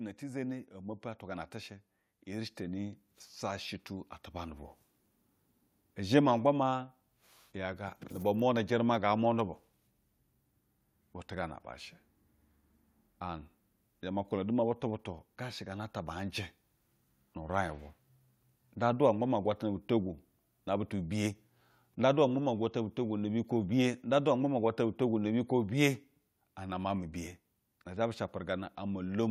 na eti zeni e mepi atwa gaa na ate she. E yeri teni a. Sha she ti atuna nubwa. Zheme ma gba maa yega tununa, bu mune jeruma, ngaa meune bu we butu gaa na baa shɛ and zhe ma nkwulana du maa butu butu ga she gana ata baa nje nu-uriaj bwa nda ma bgaa maa agwatana bu togwu na butu bi biye. Nda aduwa ma gba maa agwatana bu togwu ne biyikwo bi biye. Nda adu wa ma gba maa agwatana bu to gwu ne biyikwo bi biye and na miau-j mi biye na zhe bu shaperegane ame olom.